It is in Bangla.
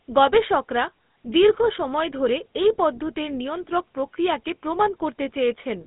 গবেষকরা দীর্ঘ সময় ধরে এই পদ্ধতির নিয়ন্ত্রক প্রক্রিয়াকে প্রমাণ করতে চেয়েছেন।